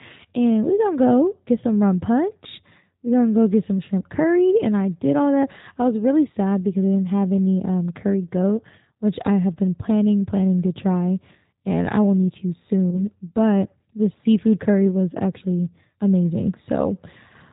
and we're gonna go get some rum punch. We're gonna go get some shrimp curry. And I did all that. I was really sad because I didn't have any um, curry goat, which I have been planning, planning to try, and I will need to soon. But this seafood curry was actually amazing. So